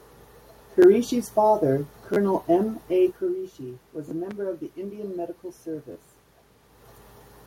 Kureishi's father, Colonel M. A. Kureishi, was a member of the Indian Medical Service.